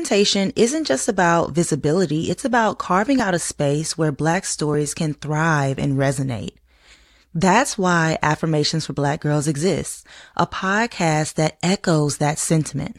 Representation isn't just about visibility, it's about carving out a space where Black stories can thrive and resonate. That's why Affirmations for Black Girls exists, a podcast that echoes that sentiment.